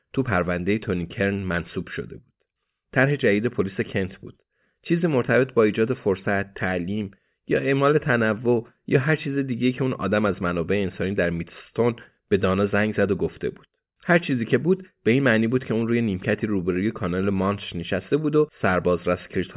تو پرونده تونی کرن منصوب شده بود طرح جدید پلیس کنت بود چیزی مرتبط با ایجاد فرصت تعلیم یا اعمال تنوع یا هر چیز دیگه که اون آدم از منابع انسانی در میتستون به دانا زنگ زد و گفته بود هر چیزی که بود به این معنی بود که اون روی نیمکتی روبروی کانال مانچ نشسته بود و سرباز راست کریس